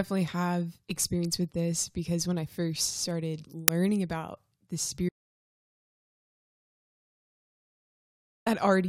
definitely have experience with this because when I first started learning about the spiritual that already